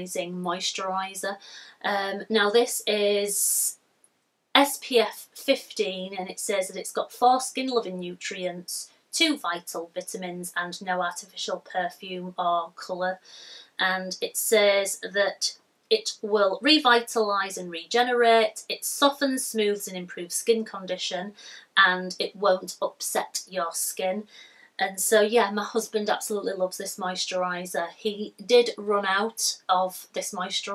moisturiser. Um, now this is SPF 15 and it says that it's got four skin loving nutrients, two vital vitamins and no artificial perfume or colour and it says that it will revitalise and regenerate, it softens, smooths and improves skin condition and it won't upset your skin and so, yeah, my husband absolutely loves this moisturiser. He did run out of this moisturiser